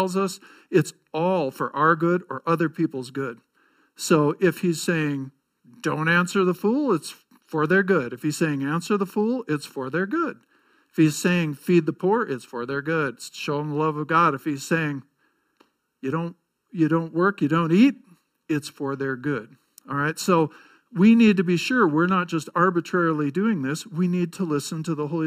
us, it's all for our good or other people's good. So if He's saying, don't answer the fool, it's for their good. If He's saying, answer the fool, it's for their good. If He's saying, feed the poor, it's for their good. It's show them the love of God. If He's saying, you don't, you don't work, you don't eat, it's for their good. All right, so we need to be sure we're not just arbitrarily doing this. We need to listen to the Holy